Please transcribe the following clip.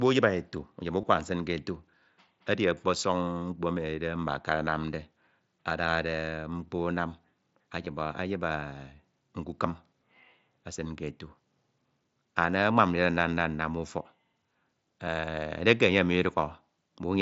ugibi etu, uyibi utwak nsin ke etu edi ọkpọsọñ mkpo emi edide mbakara anamde adade mkpo anam ayibi e ayibi nkukim esin ke etu and anwam mbin oro ndida nda nnam ufọk, enh edieke enye midukhọ,